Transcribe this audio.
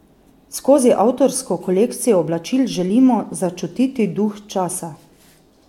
Skozi avtorsko kolekcijo oblačil želimo začutiti duh časa.